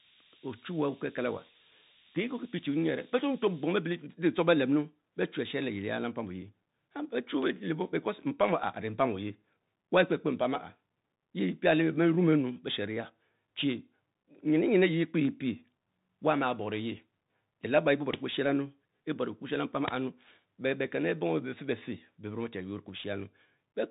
echime aweh okekel anwa kie kokipie nyince, ben quam quom bom lehetchacho betes nom ben che ohero yeah Ampam ole lebo beeante impan alla are mpam oyeh was bekpeкре тра tea prale beh mumu enim emya dine nyin yium exie xpe pie wah mah buruere, lebaba eyje eborbor ekuubishiyamunn, ebor choubus ya lapam aha mume beh kanebom abee befchbefee beh benmu ben che yum kubushiyama- beh